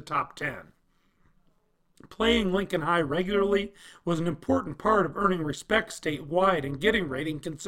top 10. Playing Lincoln High regularly was an important part of earning respect statewide and getting rating